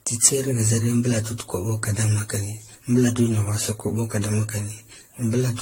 tsitsa era ki zirn mɓudu koɓa kida makkani mɓuladu nughwasa koɓo kada makkani mbuladuwa